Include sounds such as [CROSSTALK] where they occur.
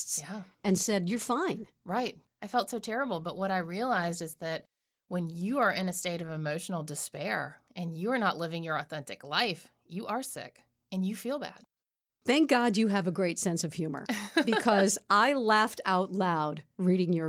yeah. and said, You're fine. Right. I felt so terrible. But what I realized is that when you are in a state of emotional despair and you are not living your authentic life, you are sick and you feel bad. Thank God you have a great sense of humor [LAUGHS] because I laughed out loud reading your